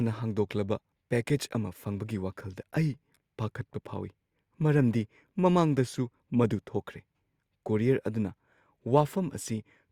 ꯍꯥꯡꯗꯣꯛꯂꯕ package ꯑꯃ ꯐꯪꯕꯒꯤ ꯋꯥꯈꯜꯗ ꯑꯩ ꯄꯥꯈꯠꯄ ꯐꯥꯎꯏ ꯃꯔꯝꯗꯤ ꯃꯃꯥꯡꯗꯁꯨ ꯃꯗꯨ ꯊꯣꯛꯈ꯭ꯔꯦ; ꯀꯣꯔꯤꯌꯔ ꯑꯗꯨꯅ ꯋꯥꯐꯝ ꯑꯁꯤ